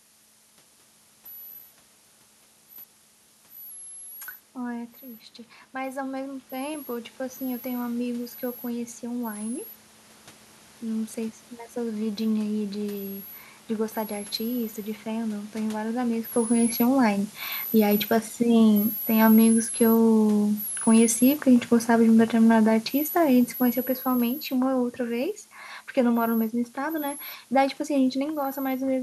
Ah, é triste. Mas ao mesmo tempo, tipo assim, eu tenho amigos que eu conheci online. Não sei se nessas vidinhas aí de, de gostar de artista, de fandom, tenho vários amigos que eu conheci online. E aí, tipo assim, tem amigos que eu conheci, porque a gente gostava de um determinado artista, a gente se conheceu pessoalmente uma ou outra vez, porque não mora no mesmo estado, né? Daí, tipo assim, a gente nem gosta mais do mesmo